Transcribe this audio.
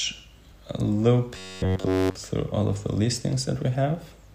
loop here to loop through all of the listings that we have.